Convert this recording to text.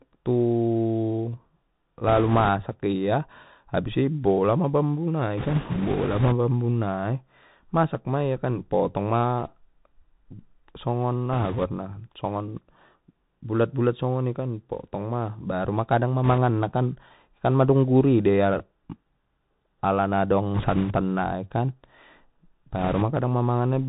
tu lalu masak ia habis i bola ma bambu nai bola ma bambu nai masak ma ia kan potong ma songon aha goarna songon bulat bulat songoni kan potong ma baru ma kadang mamangan na kan madung gurih mei alana dong santan nai kan baru ma kadang ma mangan nai